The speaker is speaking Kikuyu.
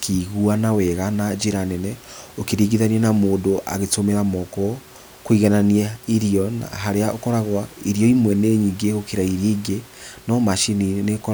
cikĩiguana wega na njĩra nene, ũkĩringithania na mũndũ agĩtũmĩra moko kũiganania irio, harĩa ũkoragwo irio imwe nĩ nyingĩ gũkĩra iria ingĩ, no macini nĩ